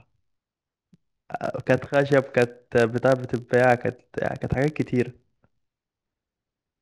كانت خشب كانت بتاع بتتباع كانت يعني كانت حاجات كتير